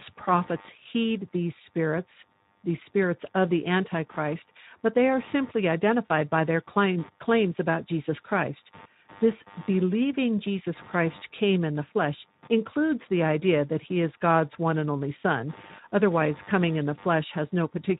prophets heed these spirits these spirits of the antichrist but they are simply identified by their claim, claims about jesus christ this believing jesus christ came in the flesh includes the idea that he is God's one and only Son. Otherwise, coming in the flesh has no particular